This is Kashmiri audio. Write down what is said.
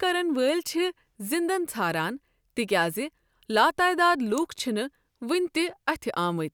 كرن وٲلۍ چھ زنٛدن ژھاران، تِكیازِ لاتعداد لوٗکھ چھنہٕ وٕنہِ تہِ اتھِ آمٕتۍ۔